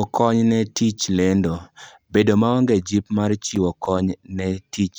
Kony ne Tij Lendo: Bedo maonge jip mar chiwo kony ne tij